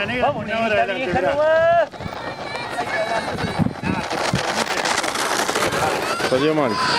la negra, Vamos, una hora adelante. Salió